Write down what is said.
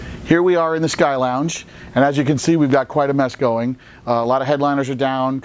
Here we are in the Sky Lounge, and as you can see, we've got quite a mess going. Uh, a lot of headliners are down